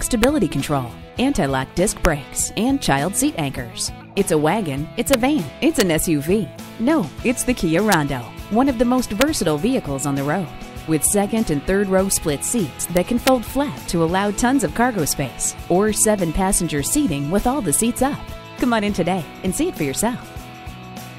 stability control, anti-lock disc brakes, and child seat anchors. It's a wagon, it's a van, it's an SUV. No, it's the Kia Rondo, one of the most versatile vehicles on the road. With second and third row split seats that can fold flat to allow tons of cargo space, or seven passenger seating with all the seats up. Come on in today and see it for yourself.